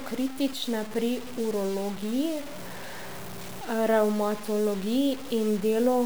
kritične pri urologiji, revmatologiji in delu